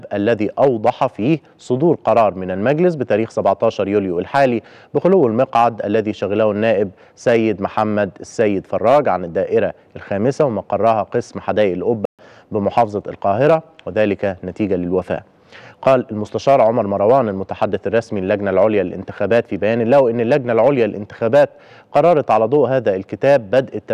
الذي أوضح فيه صدور قرار من المجلس بتاريخ 17 يوليو الحالي بخلو المقعد الذي شغله النائب سيد محمد السيد فراج عن الدائرة الخامسة ومقرها قسم حدائق القبة بمحافظة القاهرة وذلك نتيجة للوفاة قال المستشار عمر مروان المتحدث الرسمي للجنة العليا للانتخابات في بيان له إن اللجنة العليا للانتخابات قررت على ضوء هذا الكتاب بدء